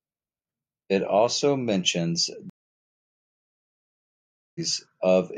It also mentions the qualities of